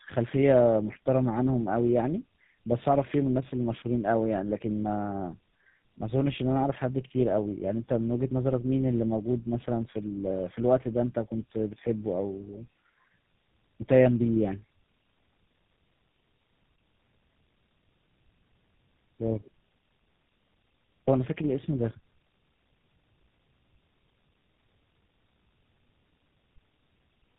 خلفيه محترمه عنهم قوي يعني بس اعرف فيهم الناس المشهورين قوي يعني لكن ما ما اظنش ان انا اعرف حد كتير قوي يعني انت من وجهة نظرك مين اللي موجود مثلا في ال... في الوقت ده انت كنت بتحبه او متيم بيه يعني اه هو انا فاكر الاسم ده